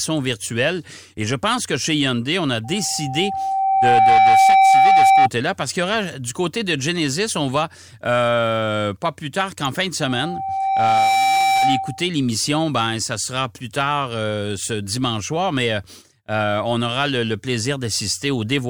façon virtuelle. Et je pense que chez Hyundai, on a décidé de, s'activer de ce côté-là parce qu'il y aura du côté de Genesis, on va euh, pas plus tard qu'en fin de semaine. Euh, au moment où vous allez écouter l'émission, ben ça sera plus tard ce dimanche soir, mais euh, on aura le, plaisir d'assister au